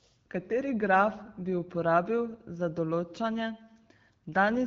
Kateri graf bi uporabil za določanje dani